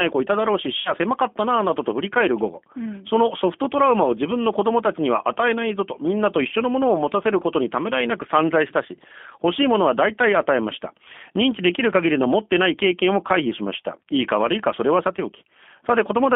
い子いただろうし視狭かったなぁなどと振り返る午後、うん、そのソフトトラウマを自分の子供たちには与えないぞとみんなと一緒のものを持たせることにためらいなく散財したし欲しいものは大体与えました認知できる限りの持ってない経験を回避しましたいいか悪いかそれはさておきさて子供た